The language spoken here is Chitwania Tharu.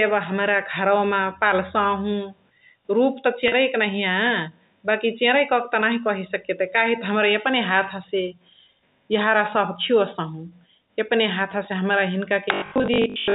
यब हमरा त घरौमा पल्सहु रुप त चेरै कि नहिया बकी चेरै कह क नाही कहे सके तै । काही त हमरा यपने हाथ से यहरा सभ खियोसहु, यपने हाथ से हमरा हिन्का के खुदी